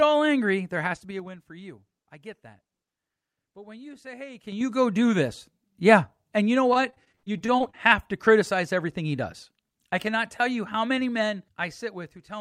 all angry, there has to be a win for you. I get that. But when you say, hey, can you go do this? Yeah. And you know what? You don't have to criticize everything he does. I cannot tell you how many men I sit with who tell